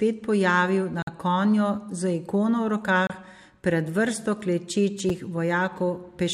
spet pojavil, na konju, z ikono v rokah, pred vrsto klečečih vojakov